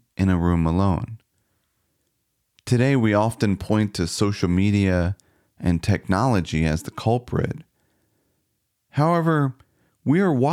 in a room alone. Today, we often point to social media and technology as the culprit. However, we are